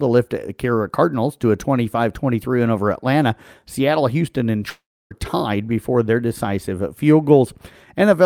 to lift the Cardinals to a 25 23 win over Atlanta. Seattle, Houston, and tied before their decisive field goals NFL